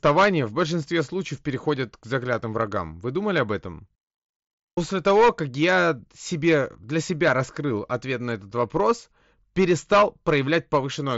расставания в большинстве случаев переходят к заклятым врагам? Вы думали об этом? После того, как я себе для себя раскрыл ответ на этот вопрос, перестал проявлять повышенную